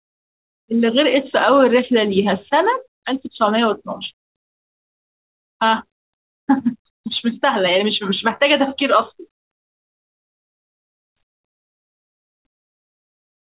اللي غرقت في اول رحله ليها السنه 1912 ها مش مستاهله يعني مش مش محتاجه تفكير اصلا